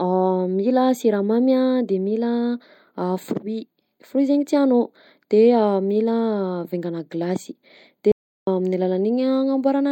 mila siramamy a de mila a fruit, fruit zaigny tianao, de mila vaingana glasy, de amin'ny alalan'igny a agnamboarana